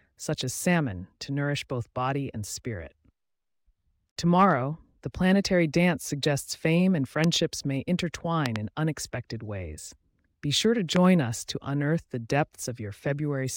such as salmon, to nourish both body and spirit. Tomorrow, the planetary dance suggests fame and friendships may intertwine in unexpected ways. Be sure to join us to unearth the depths of your February